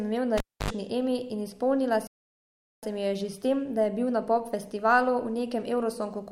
imel na letošnji Emi in izpolnila se mi je že s tem, da je bil na pop festivalu, v nekem evrosong